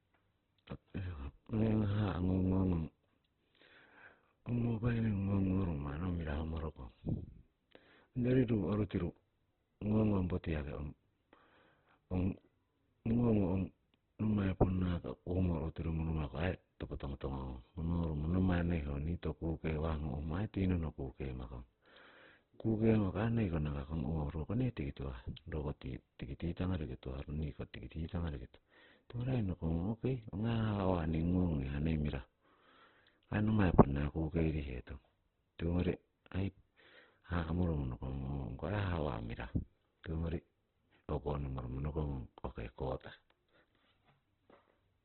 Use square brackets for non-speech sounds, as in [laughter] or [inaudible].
Noi ong haha' ngongo ngong, ong mopairingun ngongorumo manni ho mirahumorokong, onyori ruu orutiru ngongong poti yaki ong, [hesitation] ong ngomo nommai ponna ki uhumoh oritiru nonomaku aii topo tongotongo ngong monorumo. Nommai noi oh nii toku kukewahngung, uhumo tinnono aii kukemako, kukemaku noi koh nakakong oh roko nee tiki tuhah, roko tiki titangori tuhah niko ongi titangoriki tuhah. Ho aii nokongong okei ong aii haha' ningii ngongong nommai ponna kukeiriheton, tiwongori aii haha moromo nokongon ongo haha' awa' mirahu tiwongori o'konomoromo nokongong ok kotah. [noise]